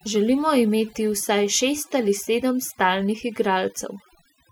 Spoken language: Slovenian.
Želimo imeti vsaj šest ali sedem stalnih igralcev.